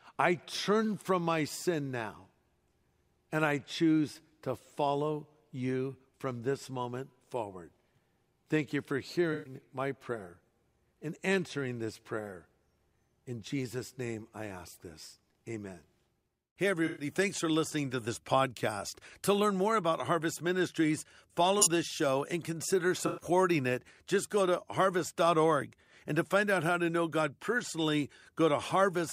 I turn from my sin now and I choose to follow you from this moment forward. Thank you for hearing my prayer and answering this prayer. In Jesus' name, I ask this. Amen. Hey, everybody, thanks for listening to this podcast. To learn more about Harvest Ministries, follow this show and consider supporting it. Just go to harvest.org. And to find out how to know God personally, go to